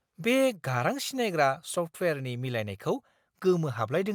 बे गारां सिनायग्रा सफ्टवेयारनि मिलायनायखौ गोमोहाबलायदों